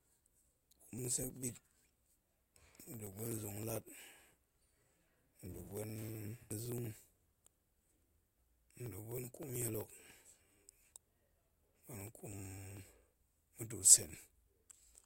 sekbit, da̱ gwen zoonglat, nda̱ gwen zunghat, nda̱wgwe kungyil luk, gwen kum muduut sen,